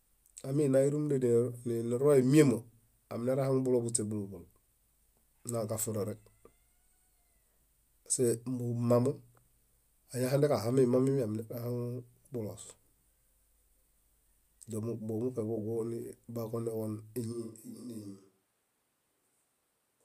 aminaerumunda niroe míama, amineerehaŋu bulobuśe búlubulu naakafirorek pasemamo añaɦanden kaɦa mimamimi amunierehaŋu buloos domuṗe mugũni baġonoġon éñii.